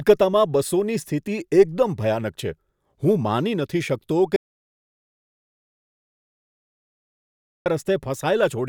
કોલકતામાં બસોની સ્થિતિ એકદમ ભયાનક છે! હું માની શકતો નથી રસ્તે ફસાયેલા છોડી